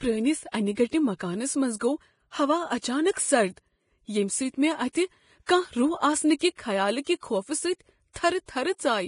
پرٲنس انہِ گٕٹہِ مکانس منٛز گوٚو ہوا اچانک سرد، ییٚمہ سۭتۍ مےٚ اتہ کانٛہہ روح آسنٕکہ خیالہٕ كہِ خوفہٕ سۭتۍ تھرٕ تھرٕ ژایہ۔